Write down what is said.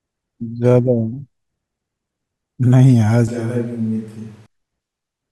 ज़्यादा नहीं यार ज़्यादा की उम्मीद थी